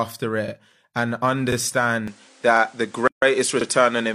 after it and understand that the greatest return on